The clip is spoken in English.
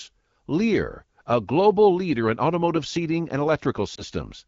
Lear, a global leader in automotive seating and electrical systems.